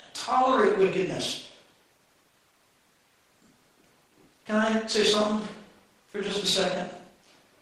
tolerate wickedness. Can I say something for just a second?